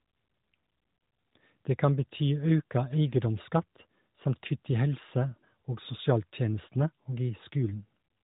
Det kan bety auka eigedomsskatt, samt kutt i helse- og sosialtenestene og i skulen.